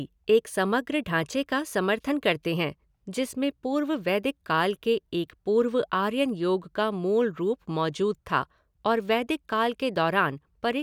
एक समग्र ढ़ांचे का समर्थन करते हैं जिसमें पूर्व वैदिक काल के एक पूर्व आर्यन योग का मूलरूप मौजूद था और वैदिक काल के दौरान